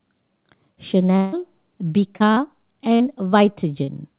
Chanel Bika and Vitagen